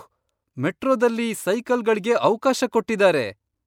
ಮೆಟ್ರೋದಲ್ಲಿ ಸೈಕಲ್ಗಳ್ಗೆ ಅವ್ಕಾಶ ಕೊಟ್ಟಿದಾರೆ.